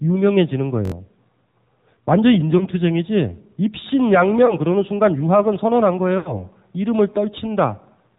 유명해지는 거예요. 완전 인정투쟁이지. 입신양명 그러는 순간 유학은 선언한 거예요. 이름을 떨친다.